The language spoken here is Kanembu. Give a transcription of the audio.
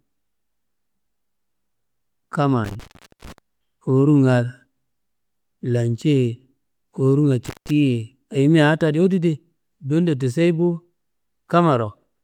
kammayi kowurunga lanji ye koruwunga ye, ayimia awo tadiwududi bindo tissayi bo, kammaro